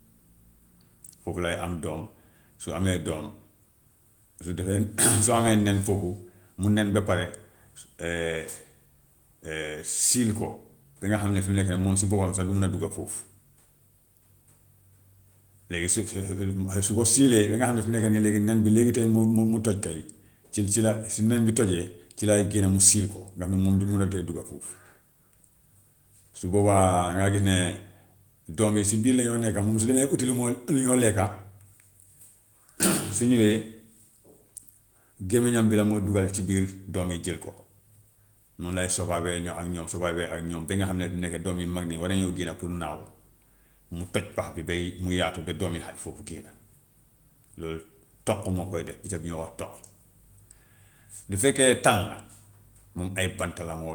foofu lay am doom, su amee doom, so dafay su amee nen foofu mu nen ba pare seal ko ba nga xam ne fu mu nekka moom si boppm sax du mun a dugg foofu. Léegi su su ko seal ee ba nga xam ne fu mu nekk nii léegi nen bi léegi tey mu mu toj tey ci ci la su nen bi tojee ci lay génn mu seal ko ndax mu mun du munatee dugg foofu, su boobaa dangay gis ne doom yi si biir lañoo nekka moom si dangay uti lu muy lu ñu lekka su ñëwee gémméñam bi la moo duggal ci biir doom yi jël ko, noonu lay ak ñoom ak ñoom ba nga xam ne nekk doom yi màgg nañ war nañoo génn pour naaw mu toj pax bi bay mu yaatu ba doom yi xaj foofu génn, loolu toq moo koy def picc bu ñoo wax toq. Bu fekkee tan nag moom ay bant la moo